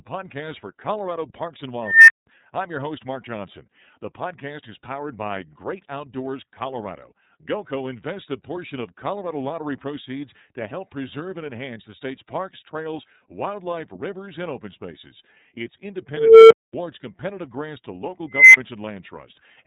podcast for Colorado parks and I'm your host, Mark Johnson. The podcast is powered by Great Outdoors Colorado, GOCO invests a portion of Colorado lottery proceeds to help preserve and enhance the state's parks, trails, wildlife, rivers, and open spaces. Its independent awards competitive grants to local governments and land trusts